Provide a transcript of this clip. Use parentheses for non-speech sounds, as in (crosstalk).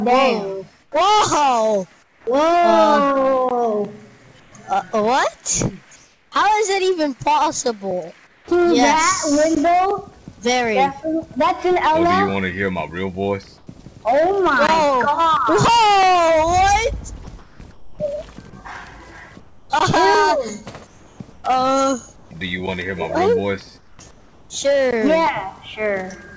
dang. Whoa! Whoa! Uh, uh, what? How is it even possible? Through yes. that window? Very. That's, that's an Ella. Oh, do you want to hear my real voice? Oh my Whoa. god! Whoa! What? Uh, (laughs) uh, do you want to hear my real voice? Sure. Yeah, sure.